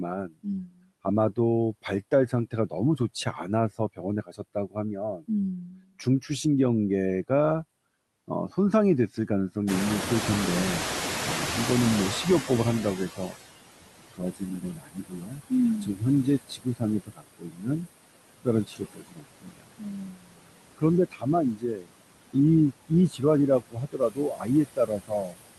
음. 아마도 발달 상태가 너무 좋지 않아서 병원에 가셨다고 하면 음. 중추신경계가 어, 손상이 됐을 가능성이 있을 텐데 어, 이거는 뭐 식이요법을 한다고 해서 좋아지는 건 아니고요. 음. 지금 현재 지구상에서 갖고 있는 특별한 치료법은 없습니다. 어. 그런데 다만 이제 이, 이 질환이라고 하더라도 아이에 따라서 어,